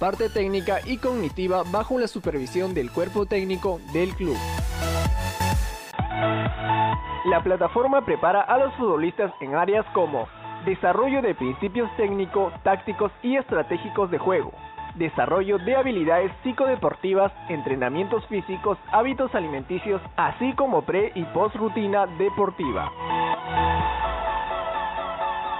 parte técnica y cognitiva bajo la supervisión del cuerpo técnico del club. La plataforma prepara a los futbolistas en áreas como desarrollo de principios técnico, tácticos y estratégicos de juego, desarrollo de habilidades psicodeportivas, entrenamientos físicos, hábitos alimenticios, así como pre y post rutina deportiva.